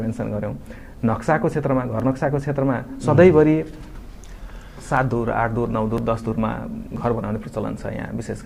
Intervention गऱ्यौँ नक्साको क्षेत्रमा घर नक्साको क्षेत्रमा mm-hmm. सधैँभरि सात दुर आठ दुर नौ दुर दस दुरमा घर बनाउने प्रचलन छ यहाँ विशेष